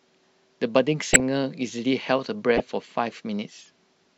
the budding singer easily held her breath for five minutes